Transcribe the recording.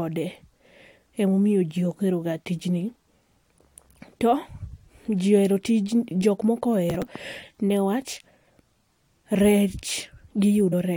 kode ema omiyo ji ok ohero ga tijni. To ji ohero tijni jok moko ohero ne wach rech gi yudo